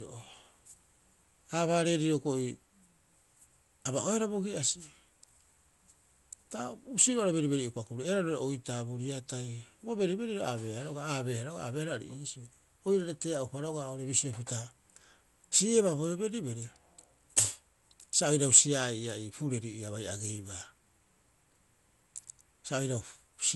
Ta aba- hareerii hioko'i, aba'oehara bogi'asi. Ta usiro'oaro beriberi'upa kure'eeaa roo'ore oitaa, bo riatai. Bo beriberiro a abee roga'a, a abeehara ori iisi, oirare tea'upa roga'a bisio pita si'iebaa bo beriberi, sa oirau sia'aa ii'aa ii pureri ia bai ageibaa, sa oirau